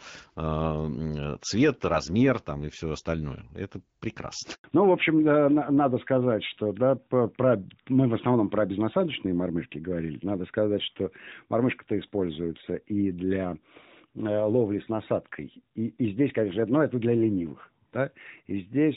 э, цвет, размер там и все остальное. Это прекрасно. Ну, в общем, да, надо сказать, что, да, про, мы в основном про безнасадочные мормышки говорили. Надо сказать, что мормышка-то используется и для ловли с насадкой. И, и здесь, конечно, но это для ленивых. Да? И здесь,